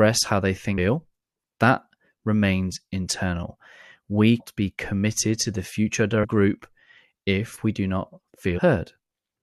how they think feel, that remains internal. We be committed to the future direction group if we do not feel heard.